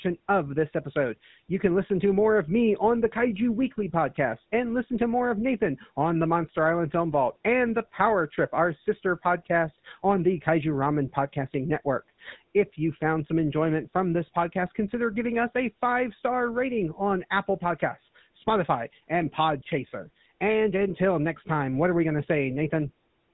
of this episode. You can listen to more of me on the Kaiju Weekly podcast and listen to more of Nathan on the Monster Island Film Vault and the Power Trip, our sister podcast on the Kaiju Ramen Podcasting Network. If you found some enjoyment from this podcast, consider giving us a five star rating on Apple Podcasts, Spotify, and Podchaser. And until next time, what are we going to say, Nathan?